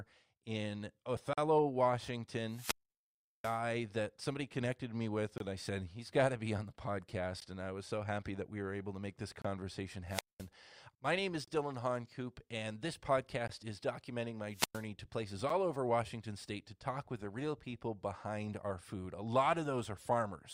in Othello, Washington. guy that somebody connected me with, and I said he's got to be on the podcast. And I was so happy that we were able to make this conversation My name is Dillon Honcoop, and this podcast is documenting my to places all over Washington State to talk with the real people behind our food. A lot of those are farmers,